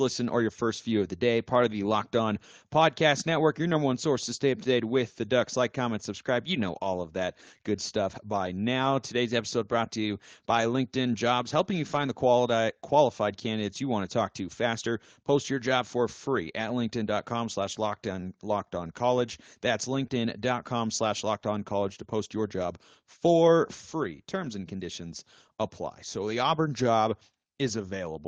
listen or your first view of the day, part of the Locked On Podcast Network, your number one source to stay up to date with the Ducks. Like, comment, subscribe. You know all of that good stuff by now. Today's episode brought to you by LinkedIn Jobs, helping you find the quali- qualified candidates you want to talk to faster. Post your job for free at linkedin.com slash locked on college. That's linkedin.com slash locked on college to post your job for free free. Terms and conditions apply. So the Auburn job is available.